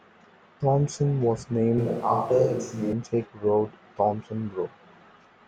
Thomson was named after its namesake road, Thomson Road.